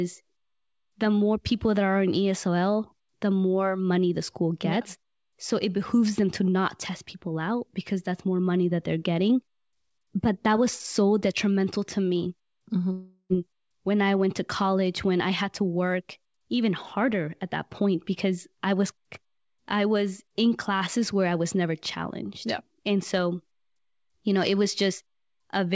the more people that are in ESOL, the more money the school gets. So it behooves them to not test people out because that's more money that they're getting. But that was so detrimental to me. Mm-hmm. And when I went to college, when I had to work even harder at that point because I was I was in classes where I was never challenged. Yeah. And so, you know, it was just a